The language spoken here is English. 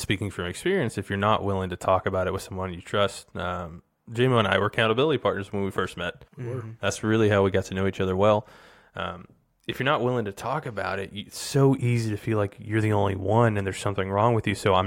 speaking from experience, if you're not willing to talk about it with someone you trust, um, Jimo and I were accountability partners when we first met. Mm-hmm. That's really how we got to know each other well. Um, if you're not willing to talk about it, it's so easy to feel like you're the only one and there's something wrong with you. So I'm